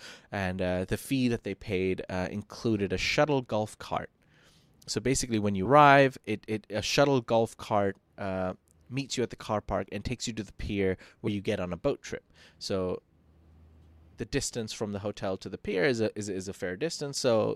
and uh, the fee that they paid uh, included a shuttle golf cart. So basically, when you arrive, it, it a shuttle golf cart uh, meets you at the car park and takes you to the pier where you get on a boat trip. So the distance from the hotel to the pier is a, is, is a fair distance, so